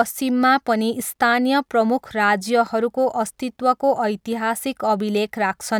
पनि स्थानीय प्रमुख राज्यहरूको अस्तित्वको ऐतिहासिक अभिलेख राख्छन्।